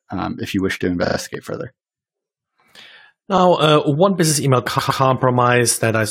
um, if you wish to investigate further. Now, uh, one business email compromise that I